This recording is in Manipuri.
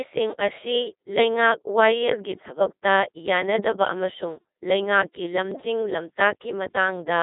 ꯑꯁꯤ ꯂꯩꯉꯥꯛ ꯋꯥꯌꯦꯜꯒꯤ ꯊꯕꯡꯇ ꯌꯥꯅꯗꯕ ꯑꯃꯁꯨꯡ ꯂꯩꯉꯥꯛꯀꯤ ꯂꯝꯖꯤꯡ ꯂꯝꯇꯥꯛꯀꯤ ꯃꯇꯥꯡꯗ